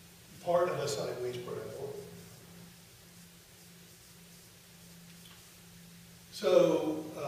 part of a sideways parabola. So